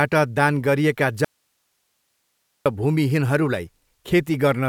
दान गरिएका र भूमिहीनहरूलाई खेती गर्न